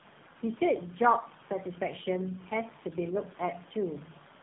he said job satisfaction has to be looked at too